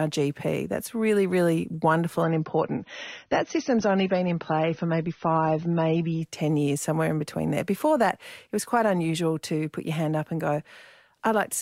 GP. That's really, really wonderful and important. That system's only been in play for maybe five, maybe 10 years, somewhere in between there. Before that, it was quite unusual to put your hand up and go, I'd like to